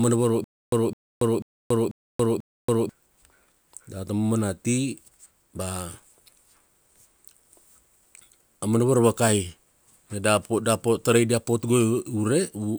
amana varva, data momo na tea, bea mana varvakai bea da pot da po, a tarai dia pot guvai ure